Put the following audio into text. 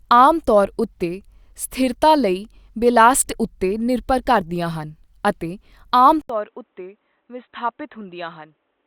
ਆਮ ਤੌਰ ਉੱਤੇ ਸਥਿਰਤਾ ਲਈ ਬੈਲਾਸਟ ਉੱਤੇ ਨਿਰਭਰ ਕਰਦੀਆਂ ਹਨ ਅਤੇ ਆਮ ਤੌਰ ਉੱਤੇ ਵਿਸਥਾਪਿਤ ਹੁੰਦੀਆਂ ਹਨ।